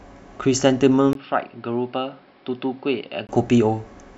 Chrysanthemum Fried Grouper Tutu Kueh and Kopi O